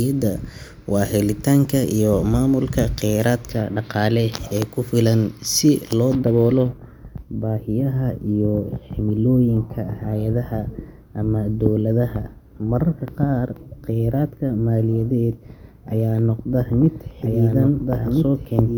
maaliyada waa helitaanka iyo maamulka kheyraadka dhaqaale ee ku filan si loo daboolo baahiyaha iyo himilooyinka hay’adaha ama dowladaha. Mararka qaar, kheyraadka maaliyadeed ayaa noqda mid xadidan taasoo keenta